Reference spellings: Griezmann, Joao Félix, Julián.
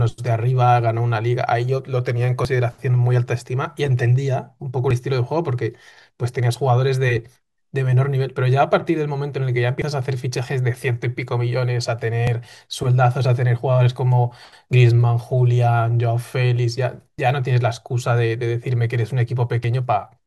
los de arriba, ganó una liga. Ahí yo lo tenía en consideración muy alta estima y entendía un poco estilo de juego porque pues tenías jugadores de, de menor nivel, pero ya a partir del momento en el que ya empiezas a hacer fichajes de ciento y pico millones, a tener sueldazos, a tener jugadores como Griezmann, Julián, Joao Félix, ya, ya no tienes la excusa de, de decirme que eres un equipo pequeño para